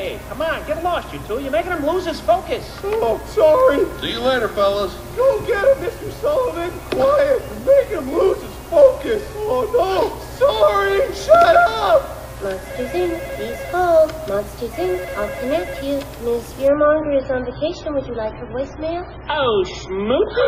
hey, hey. Come on, get lost, you two. You're making him lose his focus. Oh, sorry. See you later, fellas. Go get him, Mr. Sullivan. Quiet. You're making him lose his focus. Oh, no. Sorry. Shut up. Monsters Inc. Please hold. Monsters Inc. I'll connect you. Miss Fearmonger is on vacation. Would you like her voicemail? Oh, schmooty